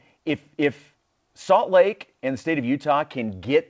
if if Salt Lake and the state of Utah can get